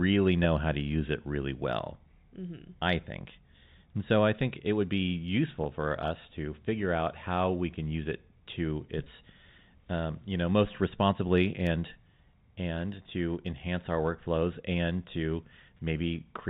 really know how to use it really well, mm-hmm. I think. And so I think it would be useful for us to figure out how we can use it to its, um, you know, most responsibly and and to enhance our workflows and to maybe create